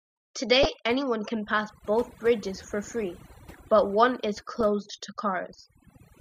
Today, anyone can pass both bridges for free, but one is closed to cars.